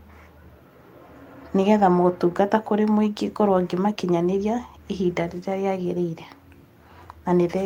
nĩgetha motungata kũrĩ mũingĩ ngorwo ngĩmakinyanĩria ihinda rĩrĩa rĩagĩrĩire. Na nĩ